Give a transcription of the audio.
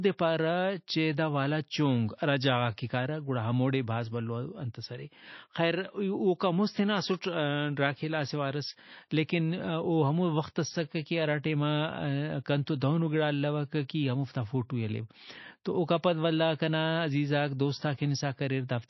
پارہ چیدہ والا چونگ ہرا جاگہ غا کہ کارہ گڑا ہموڑے بھاز بھلو انتس ارے۔ خیر ای اوکان مُست ہناسٹ ڈھراکیل آ اسہ وارس لیکن او ہمو وخت اسکہ کہ ہرا ٹائما کنتو دہنو گڑا الوکہ کہ ای ہموفتا فوٹو ئے ہلیو۔ تو اوکا پد ولدا کنا عزیزاک دوستاک ہنسا کریر دا فتے